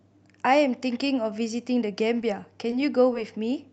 I am thinking of visiting The Gambia can you go with me